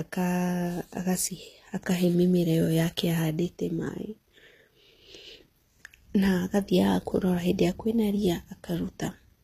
akahe mĩmera ĩyo yake ahandĩte maaĩ na agathiaga kũrora hĩndĩ ĩrĩa kwĩna ria akaruta.